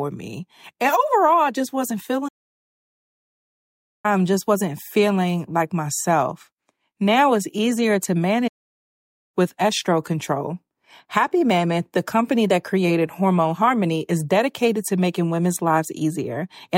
me. And overall, I just wasn't feeling time, just wasn't feeling like myself. Now it's easier to manage with estro control. Happy Mammoth, the company that created Hormone Harmony, is dedicated to making women's lives easier.